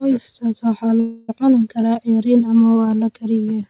Oysters waxaa la cuni karaa ceeriin ama waa la kariyey.